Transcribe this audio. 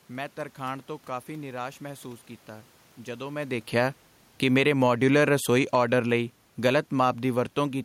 ਮੈਂ ਤਰਖਾਣ ਤੋਂ ਕਾਫ਼ੀ ਨਿਰਾਸ਼ ਮਹਿਸੂਸ ਕੀਤਾ ਜਦੋਂ ਮੈਂ ਦੇਖਿਆ ਕਿ ਮੇਰੇ ਮਾਡਯੂਲਰ ਰਸੋਈ ਆਰਡਰ ਲਈ ਗ਼ਲਤ ਮਾਪ ਦੀ ਵਰਤੋਂ